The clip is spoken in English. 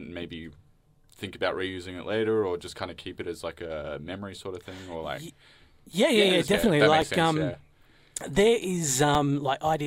and maybe think about reusing it later or just kind of keep it as like a memory sort of thing or like yeah yeah yeah, yeah definitely like sense, um yeah there is um, like ideas